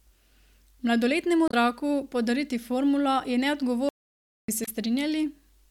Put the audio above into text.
Mladoletnemu otroku podariti formulo je neodgovorno, bi se strinjali?